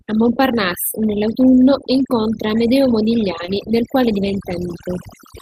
A Montparnasse, nell’autunno, incontra Amedeo Modigliani del quale diventa amico.